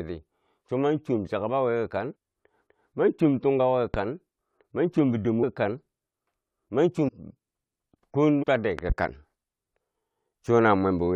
tiyeti, cho man chuwom chakaba wi ki kan man chuwom tungka wi kikan, man chuwom bidombo ki kan, man chuwom ko nuu twadde ki kan chuwo nawo mwem bo